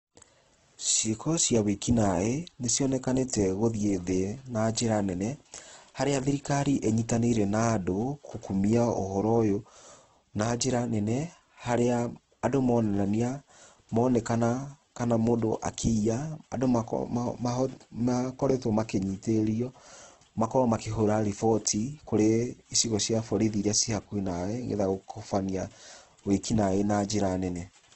Ciĩko cia wĩkinaĩĩ nĩcionekanĩte gũthiĩ thĩ na njĩra nene, harĩa thirikari ĩnyitanĩire na andũ gũkumia ũhoro ũyũ na njĩra nene, harĩa andũ monania moonekana kana mũndũ akĩiya, andũ makoretwo makĩnyitĩrĩrio makorwo makĩhũũra riboti, kũrĩ icigo cia borithi iria ciĩ hakuhĩ nawe nĩgetha gũkũbũbania wĩkinaĩĩ na njĩra nene.